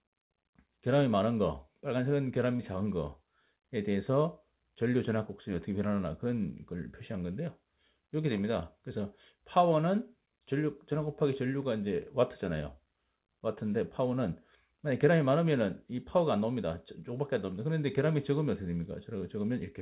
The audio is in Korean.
계란이 많은 거, 빨간색은 계란이 작은 거에 대해서 전류 전압 곡선이 어떻게 변하나 그런 걸 표시한 건데요. 이렇게 됩니다. 그래서 파워는 전류 전압 곱하기 전류가 이제 와트잖아요. 와트인데 파워는 만약 계란이 많으면이 파워가 안 나옵니다. 조금밖에 안 나옵니다. 그런데 계란이 적으면 어떻게 됩니까? 저렇게 적으면 이렇게